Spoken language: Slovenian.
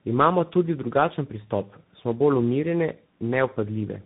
Imamo tudi drugačen pristop, smo bolj umirjene, nevpadljive.